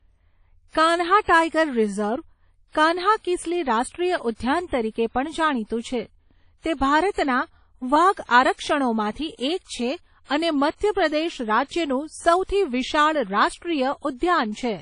Kanha tiger reserve, કાન્હાકિસલી રાષ્ટ્રીય ઉદ્યાન તરીકે પણ જાણીતું છે, તે ભારતના વાઘ આરક્ષણોમાંથી એક છે અને મધ્ય પ્રદેશ રાજ્યનું સૌથી વિશાળ રાષ્ટ્રીય ઉદ્યાન છે.